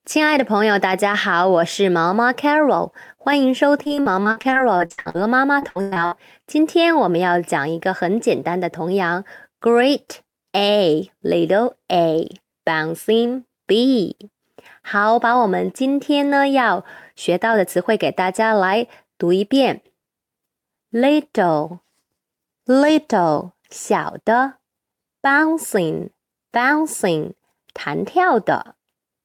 亲爱的朋友，大家好，我是毛毛 Carol，欢迎收听毛毛 Carol 讲鹅妈妈童谣。今天我们要讲一个很简单的童谣，Great a little a bouncing b。好，把我们今天呢要学到的词汇给大家来读一遍，little little 小的，bouncing bouncing 弹跳的。